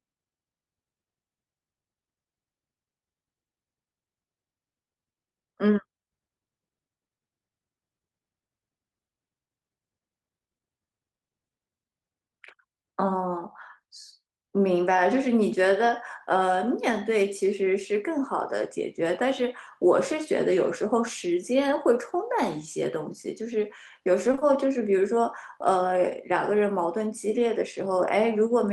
嗯，哦，明白了，就是你觉得，呃，面对其实是更好的解决，但是我是觉得有时候时间会冲淡一些东西，就是有时候就是比如说，呃，两个人矛盾激烈的时候，哎，如果没